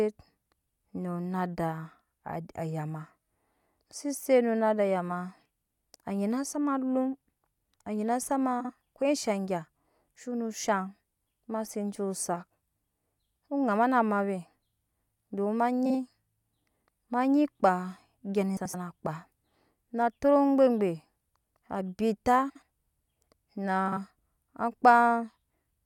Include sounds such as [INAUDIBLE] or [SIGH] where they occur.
no nada ayama ma si set no nada ayama anyia sama alum nyina ma ko shagya suno shan maje jo osak oŋama nama domi ma nyi ma nyi kpa agayani sana kpaa na tot ogbegbe [UNINTELLIGIBLE] na akpa